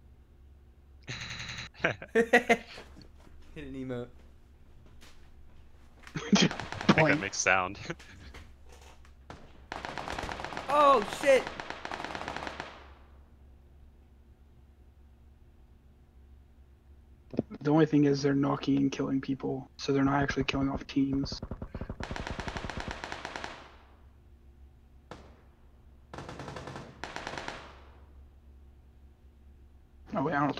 Hit an emote. I think that makes sound. oh shit! The only thing is they're knocking and killing people, so they're not actually killing off teams. Oh wait, I don't